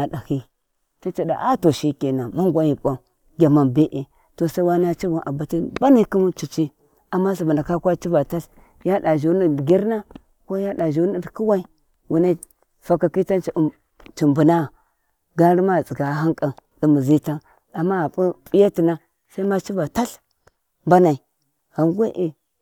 dahi spi ca dova to shikenan mun gwan ghu p’a gyama bee to sai wa naba civun a batu mbanai khin cicci amma subu ndaka kwa civa talh ya zhuni di gina ko yada zhuni di kuwai wunai fakakhi tan ci mbuna gani ma ghi tsighan ƙam di muʒi kam, amma gha p’u P’iyatina sai ma civa talh mbanai ghan wee